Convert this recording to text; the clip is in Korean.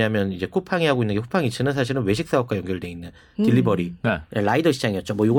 뭐냐면 이제 쿠팡이 하고 있는 게 쿠팡이츠는 사실은 외식 사업과 연결돼 있는 음. 딜리버리 음. 네. 라이더 시장이었죠. 뭐 요거는